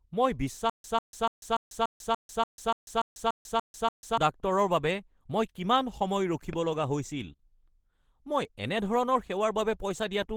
মই বিশ্বাস ডাক্তৰৰ বাবে মই কিমান সময় ৰখিব লগা হৈছিল! মই এনে ধৰণৰ সেৱাৰ বাবে পইচা দিয়াটো